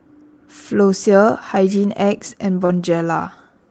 Floxia Hygin X and Bonjela